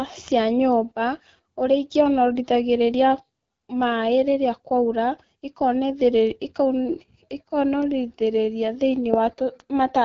cia nyũmba, ũrĩa ĩkĩonorithagĩrĩria maaĩ rĩrĩa kwaura, ikonorithĩrĩria thĩ-inĩ wa